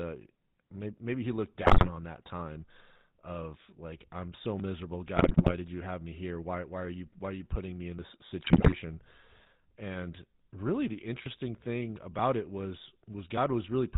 uh, maybe, maybe he looked down on that time of like I'm so miserable God why did you have me here why why are you why are you putting me in this situation and really the interesting thing about it was was God was really